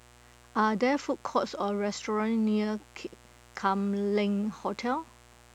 are there food courts or restaurants near Kee Kam Leng Hotel